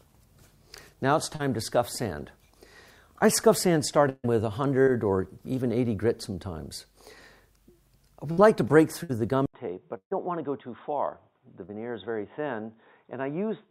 Now it's time to scuff sand. I scuff sand starting with 100 or even 80 grit sometimes. I would like to break through the gum tape, but I don't want to go too far. The veneer is very thin, and I use the